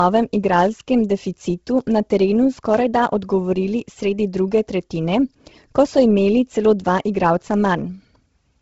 novem igralskem deficitu na terenu skorajda odgovorili sredi druge tretjine, ko so imeli celo dva igralca manj.